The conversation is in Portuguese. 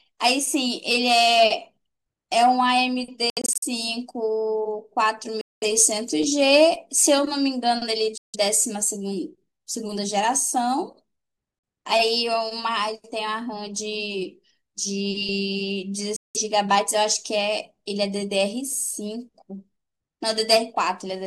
Aí sim, ele é. É um AMD 5 seiscentos g se eu não me engano, ele é de décima segunda, segunda geração. Aí é uma, ele tem a RAM de, de 16 gigabytes, eu acho que é, ele é ddr cinco não, ddr quatro ele